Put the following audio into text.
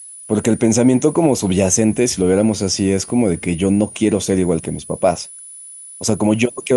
porque el pensamiento como subyacente, si lo viéramos así, es como de que yo no quiero ser igual que mis papás. O sea, como yo no quiero